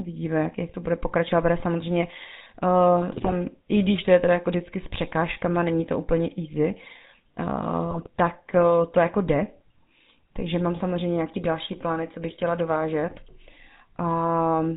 uvidíme, jak, jak to bude pokračovat, bude samozřejmě uh, jsem, i když to je teda jako vždycky s překážkama, není to úplně easy, uh, tak uh, to jako jde. Takže mám samozřejmě nějaký další plány, co bych chtěla dovážet. A, uh,